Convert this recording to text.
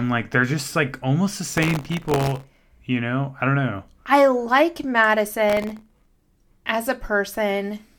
I'm like they're just like almost the same people, you know. I don't know. I like Madison as a person.